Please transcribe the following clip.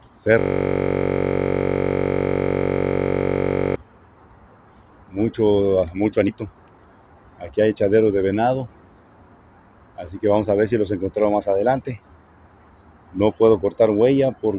Cerros Mucho, mucho pajarito. Aquí hay echaderos de venado. Así que vamos a ver si los encontramos más adelante. No puedo cortar huella